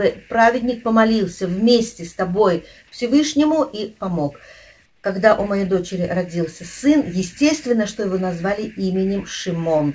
праведник помолился вместе с тобой Всевышнему и помог. Когда у моей дочери родился сын, естественно, что его назвали именем Шимон.